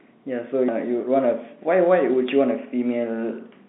ya so you a you would want a why why would you want a female